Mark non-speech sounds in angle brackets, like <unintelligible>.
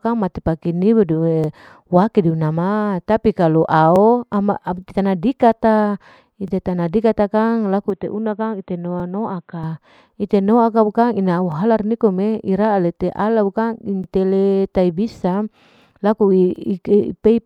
kang <unintelligible> mate niwedu wakedu nama tapi kalu wakedu au abti samna dika ete nadika bukang. laku ete una kang ite noa-noa kang ite noa ka bukang na ina huwalar nikoe ralete ala bukang intele tai bisa'e laku <unintelligible> pei